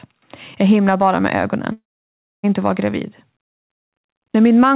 Jag himlar bara med ögonen. inte vara gravid. När min man